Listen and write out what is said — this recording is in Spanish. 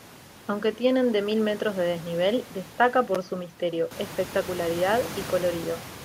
Aunque tienen de mil metros de desnivel, destaca por su misterio, espectacularidad y colorido.